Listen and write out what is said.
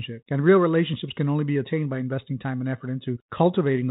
And real relationships can only be attained by investing time and effort into cultivating those